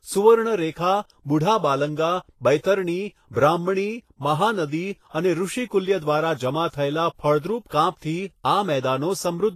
સુવર્ણરેખા, બુઢાબાલંગા, બૈતરણી, બ્રાહ્મણી, મહાનદી અને ઋષિકુલ્ય દ્વારા જમા થયેલા ફળદ્રુપ કાંપથી આ મેદાનો સમૃદ્ધ